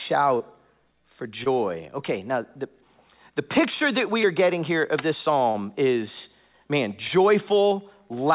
shout for joy. Okay, now the, the picture that we are getting here of this psalm is man, joyful,